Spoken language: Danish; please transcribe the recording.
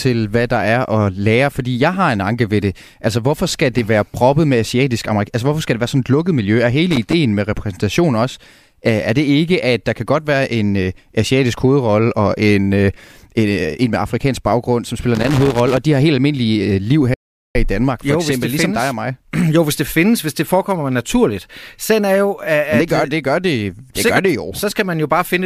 til, hvad der er at lære? Fordi jeg har en anke ved det. Altså hvorfor skal det være proppet med asiatisk amerik? Altså hvorfor skal det være sådan et lukket miljø? Er hele ideen med repræsentation også, øh, er det ikke, at der kan godt være en øh, asiatisk hovedrolle og en... Øh, øh, en med afrikansk baggrund, som spiller en anden hovedrolle, og de har helt almindelige øh, liv her i Danmark, for jo, eksempel, ligesom findes. dig og mig. Jo, hvis det findes, hvis det forekommer naturligt. Sagen er jo... At, Men det gør det, gør det, det, gør det jo. Så skal man jo bare finde